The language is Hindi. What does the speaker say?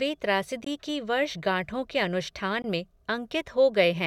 वे त्रासदी की वर्षगांठों के अनुष्ठान में, अंकित हो गये